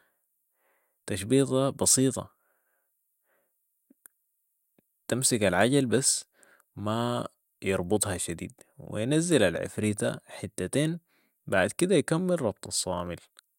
تشبيطه بسيطه تمسك العجل بس ما يربطها شديد وينزل العفريته حتتين بعد كده يكمل رباط الصواميل